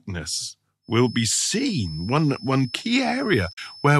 likeness will be seen, one, one key area where